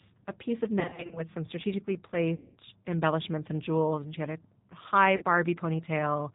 a piece of netting with some strategically placed embellishments and jewels and she had a high barbie ponytail